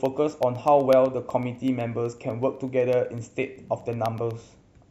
focus on how well the committee members can work together instead of the numbers